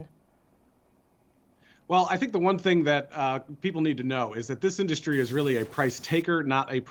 Well, I think the one thing that uh, people need to know is that this industry is really a price taker, not a